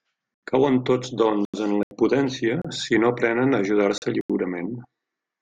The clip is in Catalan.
Cauen tots, doncs, en impotència si no aprenen a ajudar-se lliurement.